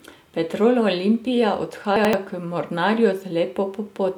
Petrol Olimpija odhaja k Mornarju z lepo